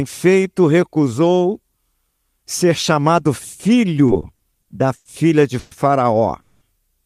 feito, recusou ser chamado filho da filha de Faraó,